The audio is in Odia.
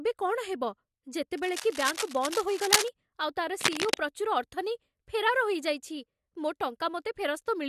ଏବେ କ'ଣ ହେବ, ଯେତେବେଳେ କି ବ୍ୟାଙ୍କ୍ ବନ୍ଦ ହୋଇଗଲାଣି ଆଉ ତା'ର ସିଇଓ ପ୍ରଚୁର ଅର୍ଥ ନେଇ ଫେରାର ହେଇଯାଇଛି? ମୋ ଟଙ୍କା ମୋତେ ଫେରସ୍ତ